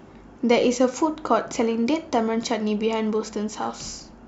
There IS A Food Court Selling Date Tamarind Chutney behind Boston's House